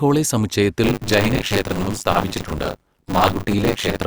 ഐഹോളെ സമുച്ചയത്തിൽ ജൈന ക്ഷേത്രങ്ങളും സ്ഥാപിച്ചിട്ടുണ്ട്, മാഗുട്ടിയിലെ ക്ഷേത്രം